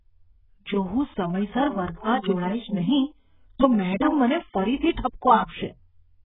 જો હું સમયસર વર્ગમાં જોડાઈશ નહીં તો મેડમ મને ફરીથી ઠપકો આપશે.